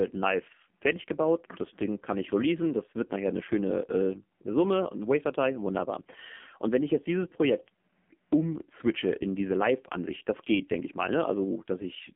Ableton Live fertig gebaut. Das Ding kann ich releasen. Das wird nachher eine schöne äh, Summe, und Wave-Datei. Wunderbar. Und wenn ich jetzt dieses Projekt umswitche in diese Live-Ansicht, das geht, denke ich mal. Ne? Also, dass ich,